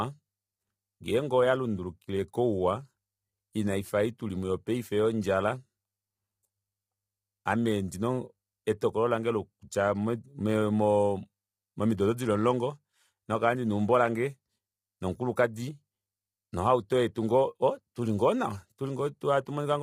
ngenge oyalundulukile kouwa ina ifa ei tuli muyo paife yondjala ame ondina etokolo lange loku tya mo mimido odo dili omulongo ondina okukala ndina eumbo lange nomukulukadi nohauto yetu ngoo oo tuli ngoo nawa hatu monika